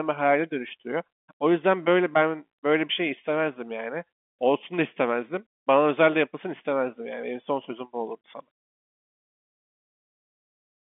bir hayale dönüştürüyor. O yüzden böyle ben böyle bir şey istemezdim yani. Olsun da istemezdim. Bana özel de yapılsın istemezdim yani. Benim son sözüm bu olurdu sana.